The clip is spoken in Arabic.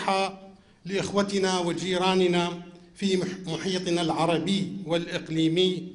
لإخوتنا وجيراننا في محيطنا العربي والإقليمي